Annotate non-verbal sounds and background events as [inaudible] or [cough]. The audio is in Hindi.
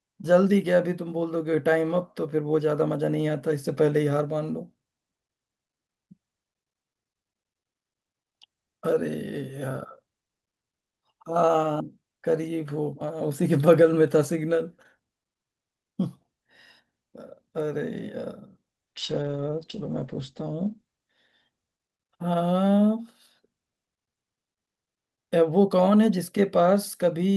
जल्दी क्या अभी तुम बोल दोगे टाइम अप तो फिर वो ज्यादा मजा नहीं आता इससे पहले ही हार मान लो अरे यार हाँ करीब हो हाँ, उसी के बगल में था सिग्नल [laughs] अरे यार अच्छा चलो मैं पूछता हूँ हाँ ए, वो कौन है जिसके पास कभी